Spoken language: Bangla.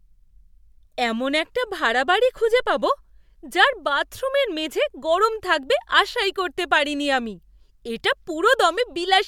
এমন একটা ভাড়া বাড়ি খুঁজে পাব যার বাথরুমের মেঝে গরম থাকবে আশাই করতে পারিনি আমি, এটা পুরোদমে বিলাসিতা!